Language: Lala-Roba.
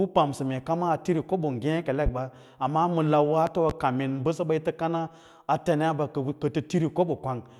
pamsə mee kama a tiri kobo ngek ɓa, amma ma lau wato kamin a kem bəsa ka wo mee yi tə kana tani harba kə tə tiri məb